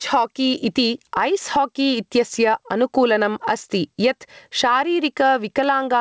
hockey इति ice hockey इत्यस्य अनुकूलनम् अस्ति यत् शारीरिकविकलाङ्गानाम्